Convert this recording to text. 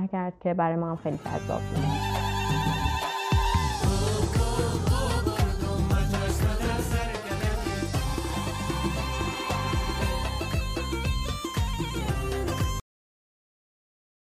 کرد که برای ما هم خیلی جذاب بود